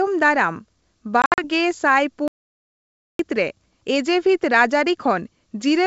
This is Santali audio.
ᱫᱟᱨᱟᱢ ᱒᱐᱐᱔ ᱥᱟᱹᱦᱤᱛ ᱨᱮ ᱮᱡᱮᱵᱷᱤᱛ ᱨᱟᱡᱽᱟᱹᱨᱤ ᱠᱷᱚᱱ ᱡᱤᱨᱟᱹᱣᱮ